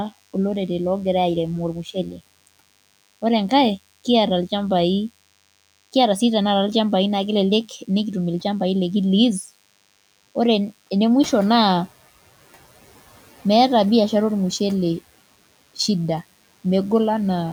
olorere loogira airem olmushele. ore enkae kiata ilchampai .kiata sii te akata ilchampai. pre ene musho naa meeta biashara olmusshele shida. megol anaa